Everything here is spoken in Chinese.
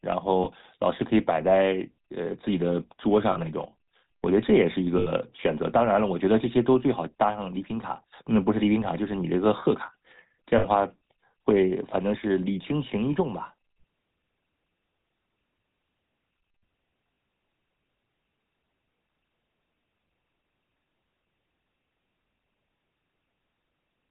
然后老师可以摆在呃自己的桌上那种，我觉得这也是一个选择。当然了，我觉得这些都最好搭上礼品卡，那不是礼品卡，就是你这个贺卡，这样话会反正是礼轻情意重吧。